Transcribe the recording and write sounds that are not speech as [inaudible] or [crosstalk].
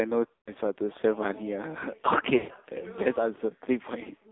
no choice but to spend money here [laughs] okay best answer three point